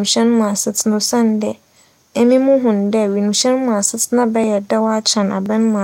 wimuhyɛn mu asetsena osiandɛ emi muhun dɛ wimuhyɛn mu asetsena bɛyɛ dɛw akyɛn aban mu